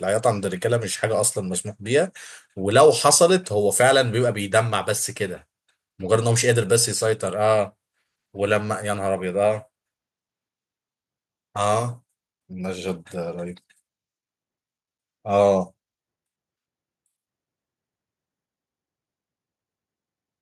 العياط عند الرجاله مش حاجه اصلا مسموح بيها ولو حصلت هو فعلا بيبقى بيدمع بس كده مجرد ان هو مش قادر بس يسيطر اه ولما يا نهار ابيض اه اه مجد رهيب اه